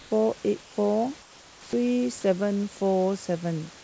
four eight four three seven four seven